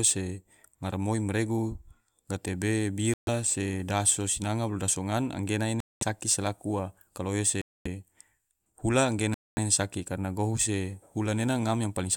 se garamoi ma regu gatebe bira bolo daso sinanga bolo daso ngan anggena ena saki slak ua kalo se hula ge ene saki karna gohu se hula nena ngam paling